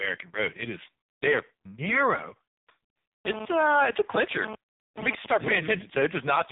American road. It is they are narrow. It's a uh, it's a clincher. It makes you start paying yeah. attention. So it does not